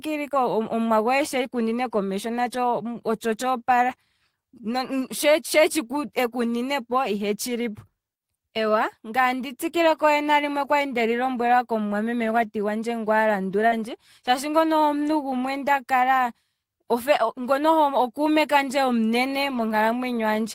tsikila ike shaashi omwa gohe sho ekunine komesho natsho otsho sthoopala, sho eku ninepo ihetshi lipo, eewa, nagaye andi tsikileko nalimwe kwali ndeli lombwelwa komu mwameme mati gandje ngu alandulandje, shaashi ngono ohe omuntu gumwe nda kala, ohe ofelende, ngono ohe kuume kandje omunene monkalamwenyo handje,